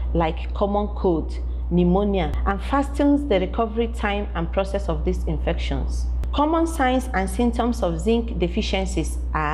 like common cold, pneumonia, and fastens the recovery time and process of these infections. Common signs and symptoms of zinc deficiencies